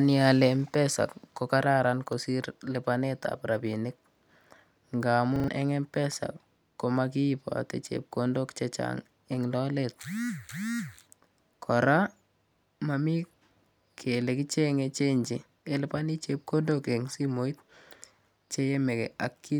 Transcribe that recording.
ale m-pesa ko kararan kosir lipanetab robinik. Ngamun eng m-pesa ko makiiboti chepkondok chechang' eng' lolet. Kora momii kele kicheng'ei chenji ilipani chepkondok eng simooit che yamegei ak kiit